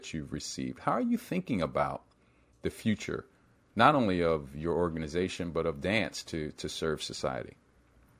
you've received? How are you thinking about the future, not only of your organization, but of dance to, to serve society?